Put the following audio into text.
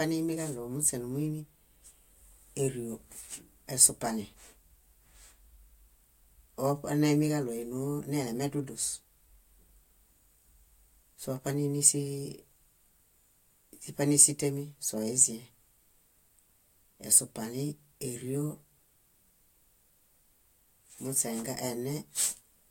Miṗaniimiġaɭo muśenumuini ério, esupalĩ doṗaneimiġaɭo énoo nemedudus. Soṗaniini síhii źíṗanisitemi, sóiziẽe. Esopalĩ, ério, muáe ene-